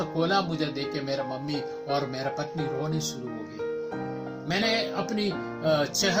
खोला मुझे देखे मेरा मम्मी और मेरा पत्नी रोने शुरू हो गई मैंने अपनी चेहरा